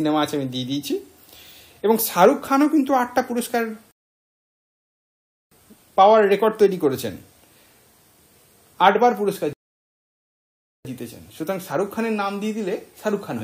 cinema আছে আমি দিয়ে দিয়েছি এবং শাহরুখ খানও কিন্তু আটটা পুরস্কার পাওয়ার রেকর্ড তৈরি করেছেন আটবার পুরস্কার জিতেছেন সুতরাং শাহরুখ খানের নাম দিয়ে দিলে শাহরুখ খান